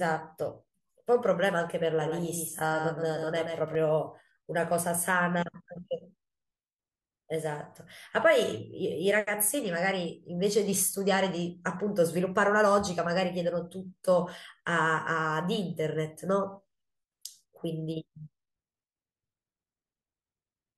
Esatto. Poi è un problema anche per la vista, non, non è proprio una cosa sana. anche- Esatto. Ma poi i, i ragazzini magari invece di studiare, di appunto sviluppare una logica, magari chiedono tutto a- ad internet, no? Quindi,